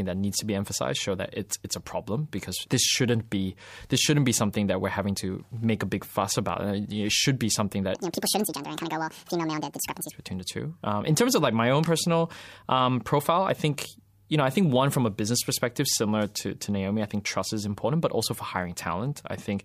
that needs to be emphasized show that it's it's a problem because this shouldn't be this shouldn't be something that we're having to make a big fuss about. It should be something that you know people shouldn't see gender and kind of go well female male and the, the discrepancies between the two. Um, in terms of like my own personal um, profile, I think you know, I think one from a business perspective, similar to, to Naomi, I think trust is important, but also for hiring talent. I think